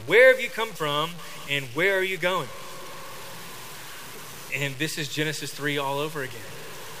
where have you come from and where are you going? And this is Genesis 3 all over again,